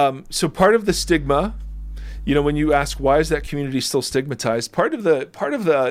so part of the stigma you know, when you ask why is that community still stigmatized, part of the part of the